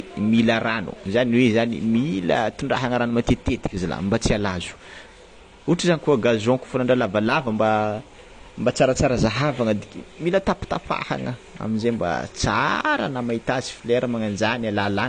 mila rano zany hoe zany mila tondrahana rano matetitetiky zalah mba tsy halazo ohatra zany koa gazon fa nandraha lavalava mba mba tsaratsara zahavagna atike mila tapatapahana amizay mba tsara anao mahita azy flera alalana